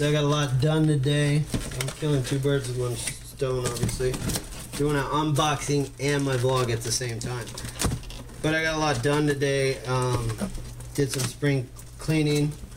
I got a lot done today. I'm killing two birds with one stone, obviously. Doing an unboxing and my vlog at the same time. But I got a lot done today. Um, did some spring cleaning.